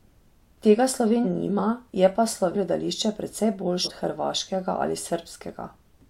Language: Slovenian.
Tega Slovenija nima, je pa slovensko gledališče precej boljše od hrvaškega ali srbskega.